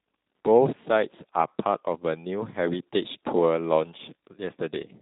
both sites are part of a new heritage tour launched yesterday